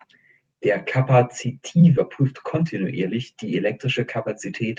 Der kapazitive überprüft kontinuierlich die elektrische Kapazität